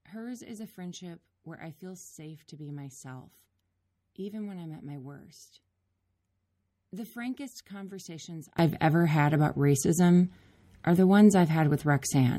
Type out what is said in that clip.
Hers is a friendship where I feel safe to be myself, even when I'm at my worst. The frankest conversations I've ever had about racism are the ones I've had with Roxanne.